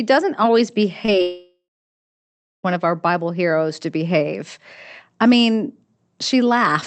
doesn't always behave one of our Bible heroes to behave. I mean, she laughed